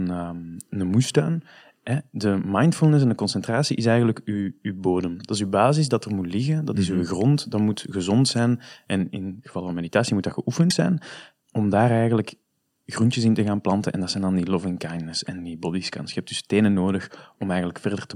ehm, een moestuin de mindfulness en de concentratie is eigenlijk uw, uw bodem. Dat is uw basis dat er moet liggen, dat is uw mhm. grond, dat moet gezond zijn. En in het geval van meditatie moet dat geoefend zijn, om daar eigenlijk groentjes in te gaan planten. En dat zijn dan die loving kindness en die bodyscans. Je hebt dus tenen nodig om eigenlijk verder te